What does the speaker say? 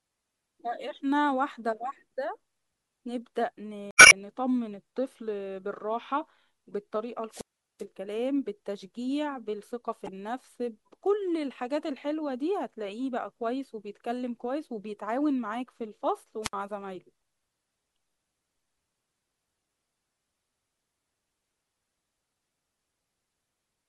فاحنا واحدة واحدة نبدأ ن- نطمن الطفل بالراحة بالطريقة الكلام بالتشجيع بالثقة في النفس بكل الحاجات الحلوة دي هتلاقيه بقى كويس وبيتكلم كويس وبيتعاون معاك في الفصل ومع زمايله